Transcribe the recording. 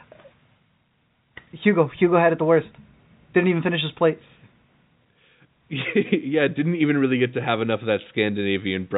Hugo. Hugo had it the worst. Didn't even finish his plate. yeah, didn't even really get to have enough of that Scandinavian